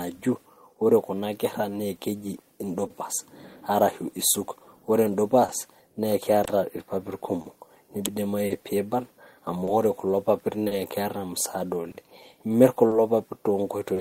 naaju ore kuna kera na keji indupas arashu isuk ,ore ndupas naa keeta irpapit kumok idimai peibarn amu ore kulo papit naa keeta msaada oleng. imir kulo papit toonkoitoi